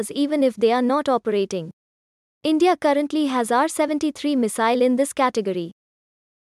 even if they are not operating. India currently has R-73 missile in this category.